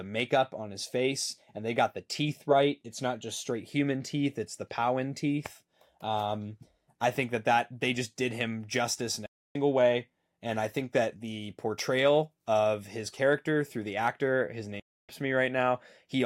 makeup on his face, and they got the teeth right. It's not just straight human teeth; it's the Pau'an teeth. Um, I think that that they just did him justice in single way, and I think that the portrayal of his character through the actor, his name slips me right now. He